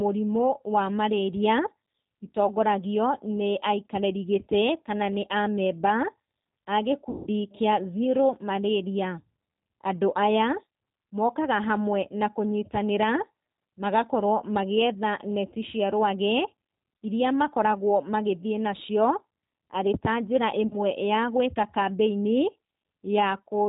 mũrimũ wa marĩria, itongoragio nĩ aikarĩri gĩtĩ, kana nĩ amemba agĩkundi kĩa Zero marĩria, andũ aya mokaga hamwe nakũnyitanĩra, magakorwo magĩetha neti cia rwagĩ, iria makoragwo magĩthĩ nacio, arĩ ta njĩra ĩmwe ya gwĩka kambĩini, ya